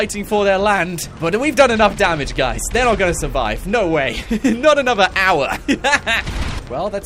for their land, but we've done enough damage, guys. They're not going to survive. No way. not another hour. Well, that